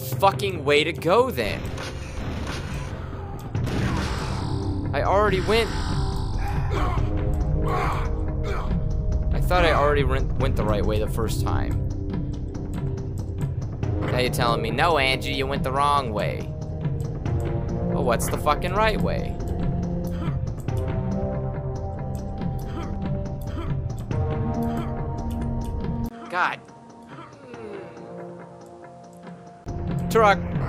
fucking way to go then? I already went. I thought I already went, went the right way the first time. Now you're telling me, no, Angie, you went the wrong way. Well, what's the fucking right way? God. Hmm. Turok,